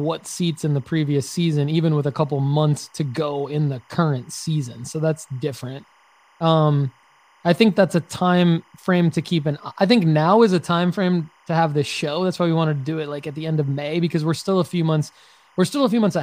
what seats in the previous season, even with a couple months to go in the current season. So that's different. Um, I think that's a time frame to keep an. I think now is a time frame to have this show. That's why we wanted to do it like at the end of May because we're still a few months, we're still a few months